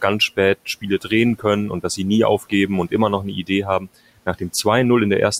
ganz spät Spiele drehen können und dass sie nie aufgeben und immer noch eine Idee haben. Nach dem 2-0 in der ersten